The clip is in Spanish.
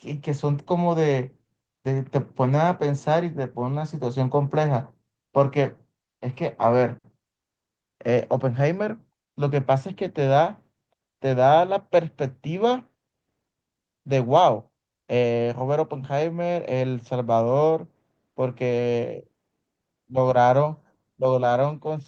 que, que son como de, de, te ponen a pensar y te ponen en una situación compleja, porque es que, a ver. Eh, Oppenheimer, lo que pasa es que te da, te da la perspectiva de wow, eh, Robert Oppenheimer, El Salvador, porque lograron, lograron, cons-